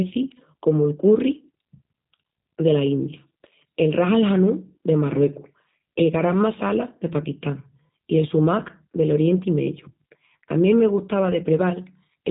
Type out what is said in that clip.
especis comu'l curri dela India, el ras-el-hanout de Marruecus, el garam masala de Paquistán i el sumac del Orenti Meyu. Tamién me gustava de preval el